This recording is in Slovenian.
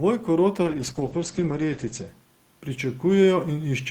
Vojko Rotar iz koprske Marjetice: "Pričakujejo in iščejo